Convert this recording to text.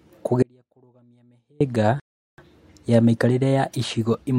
kũgeria mĩhĩnga ya mĩikarĩre ya gĩcigo